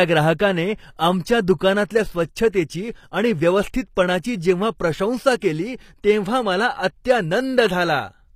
ग्राहकाने आमच्या दुकानातल्या स्वच्छतेची आणि व्यवस्थितपणाची जेव्हा प्रशंसा केली तेव्हा मला अत्यानंद झाला.